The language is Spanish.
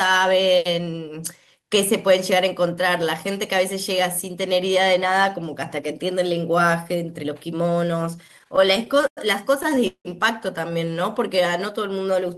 saben qué se pueden llegar a encontrar. La gente que a veces llega sin tener idea de nada, como que hasta que entiende el lenguaje entre los kimonos o las, co- las cosas de impacto también, ¿no? Porque a no todo el mundo le gusta